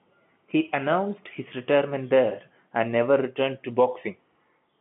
He announced his retirement there, and never returned to boxing.